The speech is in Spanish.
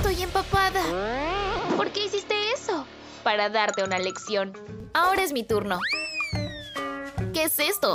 estoy empapada. ¿Por qué hiciste eso? Para darte una lección. Ahora es mi turno. ¿Qué es esto?